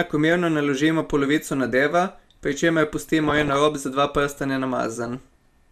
enakomerno naložimo polovico nadeva, pri čemer pustimo en rob za dva prsta nenamazan.